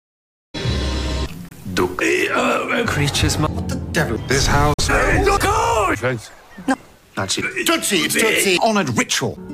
Duck. Uh, uh, creatures. What the devil? This house. No. Uh, no. not it. Tootsie, it's Tootsie. Honored ritual.